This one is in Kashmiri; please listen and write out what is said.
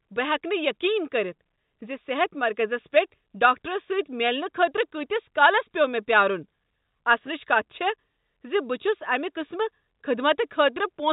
بہٕ ہیٚکہٕ نہٕ یقین کٔرتھ ز صحت مرکزس پٮ۪ٹھ ڈاکٹرس سۭتۍ میلنہٕ خٲطرٕ کۭتس کالس پیوٚو مےٚ پیٛارن! اسنچ کتھ چھےٚ ز بہٕ چھس امہ قٕسمہٕ کہ خٔدمتہ خٲطرٕ